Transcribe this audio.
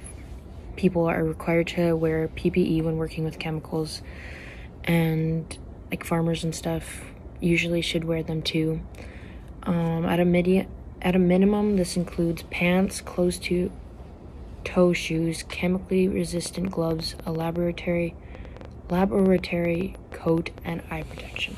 people are required to wear PPE when working with chemicals and like farmers and stuff usually should wear them too. Um, at a midi at a minimum, this includes pants, closed to toe shoes, chemically resistant gloves, a laboratory laboratory coat, and eye protection.